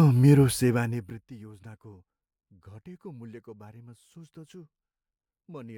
मेरो सेवानिवृत्ति योजनाको घटेको मूल्यको बारेमा सोच्दछु म